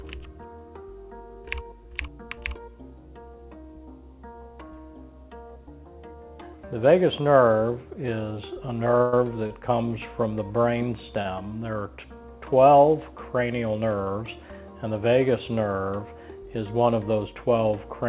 The vagus nerve is a nerve that comes from the brain stem. There are 12 cranial nerves, and the vagus nerve is one of those 12